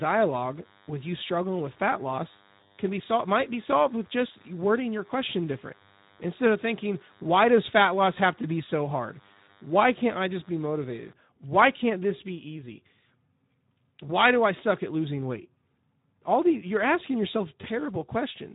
dialogue with you struggling with fat loss can be solved might be solved with just wording your question different. Instead of thinking, why does fat loss have to be so hard? Why can't I just be motivated? Why can't this be easy? Why do I suck at losing weight? All these you're asking yourself terrible questions.